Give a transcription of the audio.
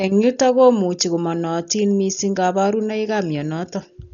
Eng' yutok komuchi komanaatin mising kabarunoikap mionitok